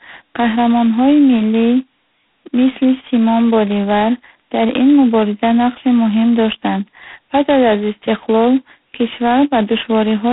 Қаҳрамонҳои миллӣ, мисли Симон Боливар, дар ин мубориза нақши муҳим доштанд. Пас аз аз истиқлол, кишвар бо душвориҳои